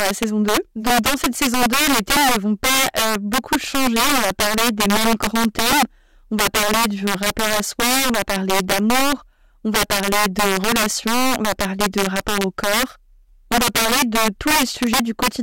la saison 2. Donc dans cette saison 2, les thèmes ne vont pas beaucoup changer. On va parler des mêmes grands thèmes. On va parler du rapport à soi, on va parler d'amour, on va parler de relations, on va parler de rapport au corps. On va parler de tous les sujets du